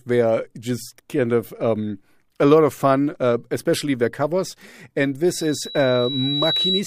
They're just kind of. Um, a lot of fun, uh, especially their covers. And this is uh, Machinista.